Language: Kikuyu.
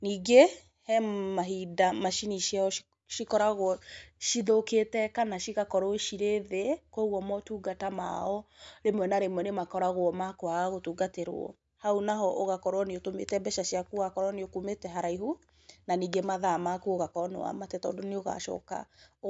Ningĩ, he mahinda macini ciao cikoragwo cithũkĩte kana cigakorwo cirĩ thĩ, kũguo motungata mao rĩmwe na rĩmwe nĩ makoragwo ma kwaga gũtungatĩrwo. Hau na ho ũgakorwo nĩ ũgũtũmĩrĩte mbeca ciaku wakorwo nĩ ũkumĩte haraihu na ningĩ mathaa maku ũgakorwo nĩ wamate tondũ nĩ ũgacoka